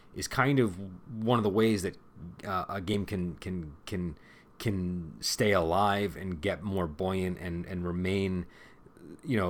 is kind of one of the ways that uh, a game can, can, can, can stay alive and get more buoyant and, and remain you